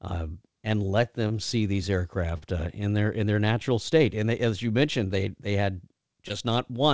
uh, and let them see these aircraft uh, in their in their natural state. And they, as you mentioned, they they had just not one,